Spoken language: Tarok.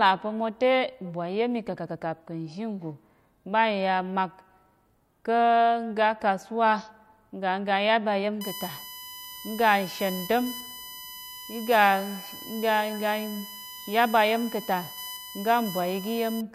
pa̱ mo te mbwai iya̱m ikakakakàp kà̱ nzhi nggo, mɓa n ya mak, n ga akasuwa, n ga n ga n yáp aya̱m ka̱ ta, n ga nshendam nyáp aya̱m ka̱ ta, ngga mbwai igi ya̱m